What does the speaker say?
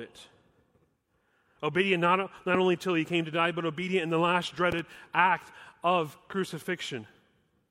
it. Obedient not, not only till he came to die, but obedient in the last dreaded act of crucifixion.